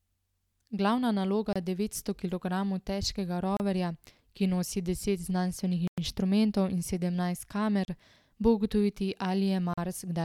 Glavna naloga devetsto kilogramov težkega roverja, ki nosi deset znanstvenih inštrumentov in sedemnajst kamer, bo ugotoviti, ali je Mars